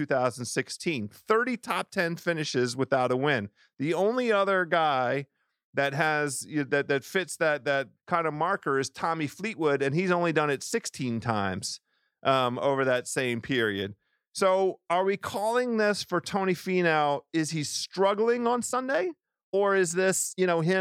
2016. 30 top 10 finishes without a win. The only other guy that has that that fits that that kind of marker is Tommy Fleetwood, and he's only done it 16 times um, over that same period. So, are we calling this for Tony Finau? Is he struggling on Sunday? or is this you know him